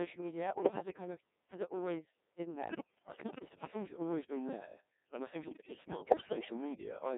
social media, or has it kind of has it always been there? I think it's I think it's always been there, and I think it, it's not just social media either.